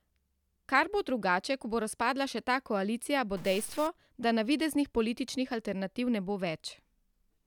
Kar bo drugače, ko bo razpadla še ta koalicija, bo dejstvo, da navideznih političnih alternativ ne bo več.